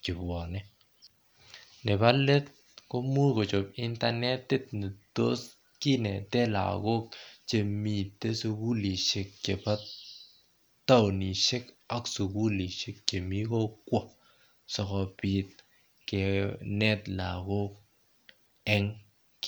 chebwone nepo let komuch kochopen intanetit netos kineten lagok chemiten sugulisheki chebo taonishek ak sugulishek Chemi kokwo sikopit Kinet lagok en